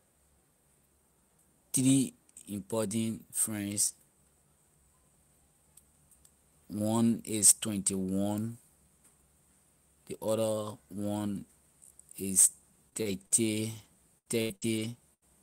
three important friends, one is twenty- one, ley other one is thirty thirty,